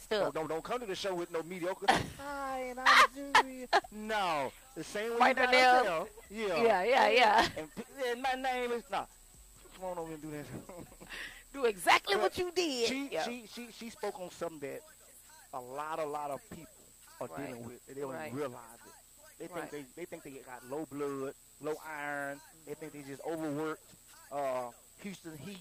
don't, up. Don't, don't, don't come to the show with no mediocre. Hi, and I'm Julia. No, the same way. Right you nails. Yeah. Yeah, yeah, yeah. And, and my name is nah. Come on over and do that. do exactly what you did. She, yeah. she, she, she spoke on something that a lot, a lot of people are right. dealing with, and they don't right. realize it. They think right. they, they think they got low blood, low iron. They think they just overworked. Uh, Houston Heat